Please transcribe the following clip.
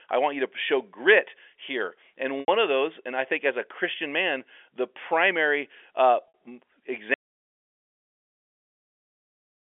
I want you to show grit here. And one of those, and I think as a Christian man, the primary uh, example